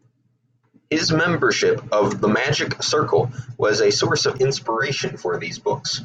His membership of The Magic Circle was a source of inspiration for these books.